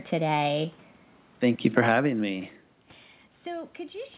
today. Thank you for having me. So, could you